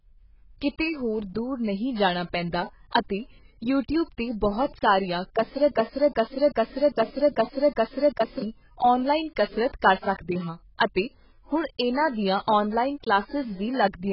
ਕਿਤੇ ਹੋਰ ਦੂਰ ਨਹੀਂ ਜਾਣਾ ਪੈਂਦਾ ਅਤੇ ਯੂਟਿਊਬ 'ਤੇ ਬਹੁਤ ਸਾਰੀਆਂ ਕਸਰਤ ਅਸੀਂ ਔਨਲਾਇਨ ਕਸਰਤ ਕਰ ਸਕਦੇ ਹਾਂ ਅਤੇ ਹੁਣ ਇਹਨਾਂ ਦੀਆਂ ਔਨਲਾਈਨ ਕਲਾਸਿਜ਼ ਵੀ ਲੱਗਦੀਆਂ